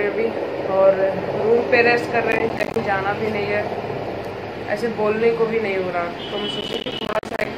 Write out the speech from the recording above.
हैं अभी और रूम पे रेस्ट कर रहे हैं कहीं जाना भी नहीं है ऐसे बोलने को भी नहीं हो रहा तो मैं सोचे कि थोड़ा सा एक